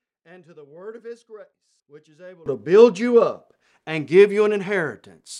and to the word of his grace, which is able to build you up and give you an inheritance